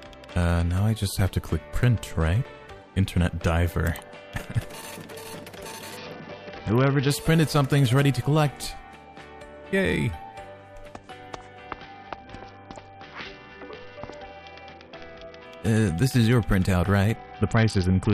Uh, now I just have to click print, right? Internet diver. Whoever just printed something's ready to collect. Yay. Uh, this is your printout, right? The price is included